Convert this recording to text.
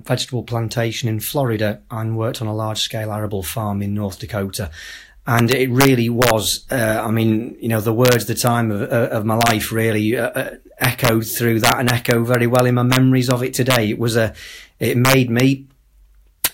vegetable plantation in Florida and worked on a large scale arable farm in North Dakota. And it really was, uh, I mean, you know, the words, the time of, uh, of my life, really. Uh, uh echoed through that and echo very well in my memories of it today. It was a, it made me